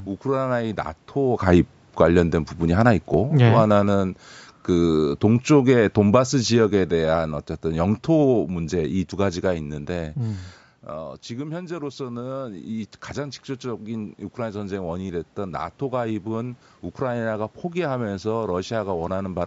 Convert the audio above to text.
우크라이나의 나토 가입 관련된 부분이 하나 있고 예. 또 하나는 그 동쪽의 돈바스 지역에 대한 어쨌든 영토 문제 이 두 가지가 있는데 음. 어, 지금 현재로서는 이 가장 직접적인 우크라이나 전쟁 원인이 됐던 나토 가입은 우크라이나가 포기하면서 러시아가 원하는 바를